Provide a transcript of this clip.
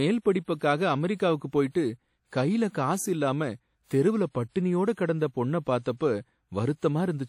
மேல் படிப்புக்காக அமெரிக்காவுக்கு போயிட்டு கையில காசு இல்லாம தெருவுல பட்டினியோட கடந்த பொண்ண பாத்தப்ப வருத்தமா இருந்துச்சு.